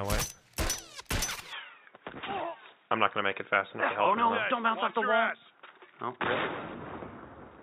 way. I'm not gonna make it fast enough to help. Oh no, don't bounce Watch off the wall. Oh, really?